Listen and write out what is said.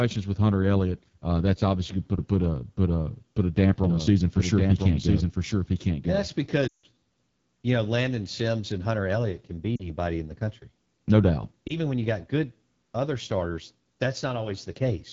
questions with Hunter Elliott, uh, that's obviously could put a put a put a put a damper on the season for sure if he can't go. And that's because, you know, Landon Sims and Hunter Elliott can beat anybody in the country, no doubt. Even when you got good other starters, that's not always the case.